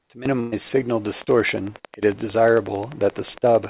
To minimize signal distortion, it is desirable that the stub